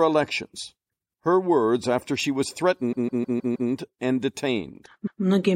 elections. Her words after she was threatened and detained. Многие